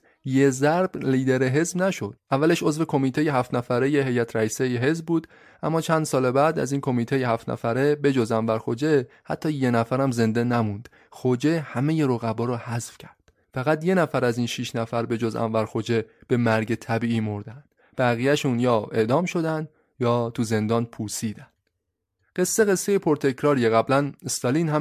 یه ضرب لیدر حزب نشد اولش عضو کمیته هفت نفره هیئت رئیسه حزب بود اما چند سال بعد از این کمیته هفت نفره بجز انور خوجه حتی یه نفرم زنده نموند خوجه همه رقبا رو حذف کرد فقط یه نفر از این شیش نفر به جز انور خوجه به مرگ طبیعی مردن بقیهشون یا اعدام شدن یا تو زندان پوسیدن قصه قصه پرتکراریه قبلا استالین هم